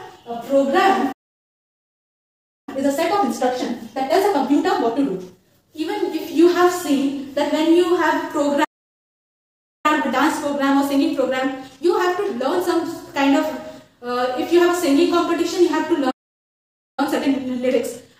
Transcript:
A program is a set of instructions that tells a computer what to do. Even if you have seen that when you have program, a dance program or singing program, you have to learn some kind of, uh, if you have singing competition, you have to learn certain lyrics